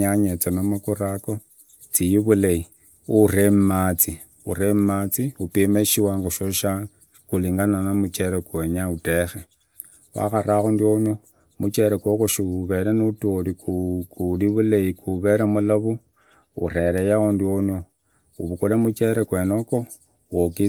yezo ukalange maguraa na mchele wenga udeke. Wakaraku ndiona muchere awogwo shuvere nuudori guvee vulei guvare mulavu uvere yao ndiono, uvagule muchere gwanogo uogie